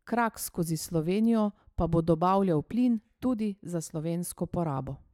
Krak skozi Slovenijo pa bo dobavljal plin tudi za slovensko porabo.